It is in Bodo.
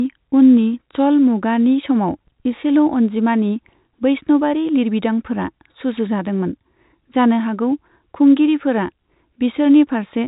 उननि च'ल मुगानि समाव इसेल' अनजिमानि बैष्णबारि लिरबिदांफोरा सुजुजादोंमोन, जानो हागौ खुंगिरिफोरा बिसोरनि फारसे